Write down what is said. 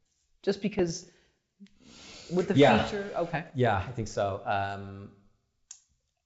Just because with the yeah. feature? Okay. Yeah, I think so. Um,